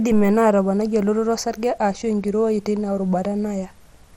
Keidim ena atoponai elototo osarge aashu enkirowuaj teina rubata naya.